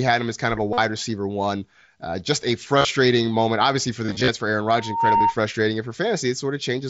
had him as kind of a wide receiver one. Uh, just a frustrating moment. Obviously, for the Jets, for Aaron Rodgers, incredibly frustrating. And for fantasy, it sort of changes